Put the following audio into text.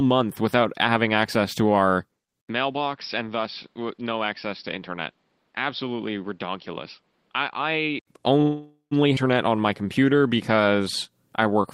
month without having access to our mailbox and thus no access to internet. Absolutely redonkulous. I, I only internet on my computer because I work